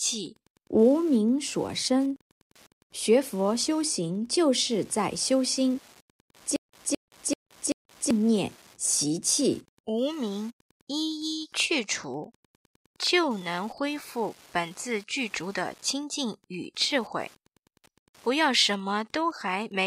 气无名所生。学佛修行就是在修心，将妄念。习气、无名一一去除，就能恢复本自具足的清净与智慧。不要什么都还没